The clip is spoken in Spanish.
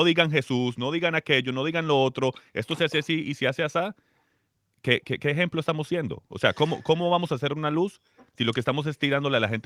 digan Jesús, no digan aquello, no digan lo otro, esto se hace así y se hace así, ¿qué, ejemplo estamos siendo? O sea, ¿cómo, ¿cómo vamos a hacer una luz si lo que estamos es tirándole a la gente